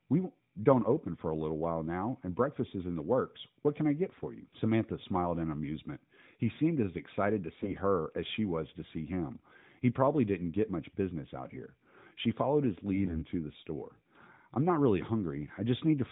We don't open for a little while now, and breakfast is in the works. What can I get for you? Samantha smiled in amusement. He seemed as excited to see her as she was to see him. He probably didn't get much business out here. She followed his lead into the store. I'm not really hungry. I just need to